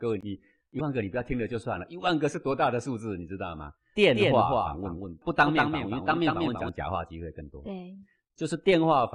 各位，你一万个你不要听了就算了。一万个是多大的数字，你知道吗？电话访问，不当面访问，因为当面访问讲假话机会更多。对，就是电话